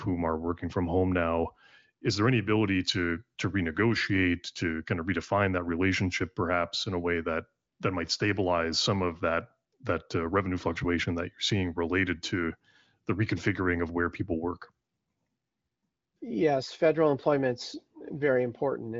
whom are working from home now. Is there any ability to to renegotiate, to kind of redefine that relationship, perhaps in a way that that might stabilize some of that that uh, revenue fluctuation that you're seeing related to the reconfiguring of where people work? Yes, federal employment's very important.